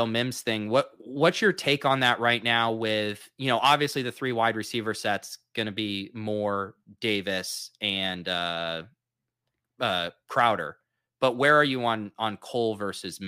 Mims thing? What what's your take on that right now? With you know, obviously the three wide receiver sets going to be more Davis, and uh, uh, Crowder. But where are you on on Cole versus